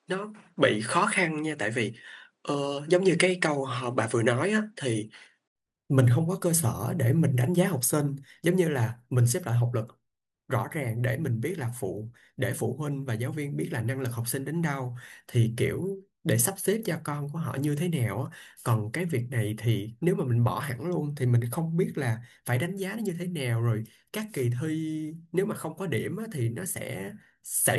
nó bị khó khăn nha tại vì ờ, giống như cái câu họ bà vừa nói á thì mình không có cơ sở để mình đánh giá học sinh giống như là mình xếp loại học lực rõ ràng để mình biết là phụ để phụ huynh và giáo viên biết là năng lực học sinh đến đâu thì kiểu để sắp xếp cho con của họ như thế nào á còn cái việc này thì nếu mà mình bỏ hẳn luôn thì mình không biết là phải đánh giá nó như thế nào rồi các kỳ thi nếu mà không có điểm á, thì nó sẽ xảy